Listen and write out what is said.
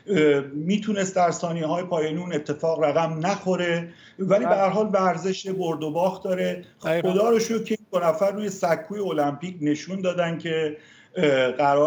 میتونست در ثانیه های پایانی اون اتفاق رقم نخوره ولی به هر حال ورزش برد و باخت داره خدا رو شو که این دو نفر روی سکوی المپیک نشون دادن که قرار